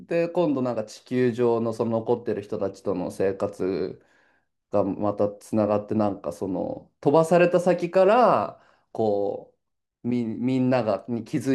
で、今度なんか地球上のその残ってる人たちとの生活がまたつながって、なんかその飛ばされた先から、こう、み、みんながに気づ